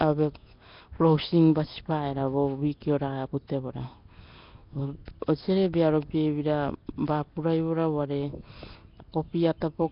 ave skul tupapaera vo weekio kovo ragaia oa putevora. Osiare vearopiera ra puraivora uvare kopia tapo